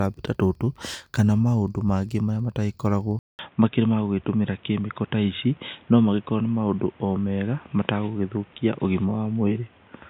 tũtambi ta tũtũ, kana maũndũ mangĩ marĩa matagĩkoragwo makĩrĩ magũgĩtũmĩra kemiko ta ici. No magĩkorwo nĩ maũndũ o mega matagũgĩthũkia ũgima wa mwĩrĩ.